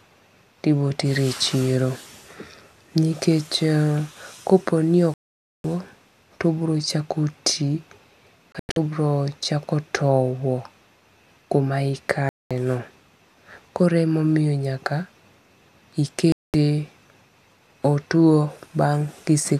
tibotere e chiro. Nikech kopo ni ok tobiro chako ti kata obiro chako towo kuma ikane no. Koremomiyo nyaka ikete otuo bang'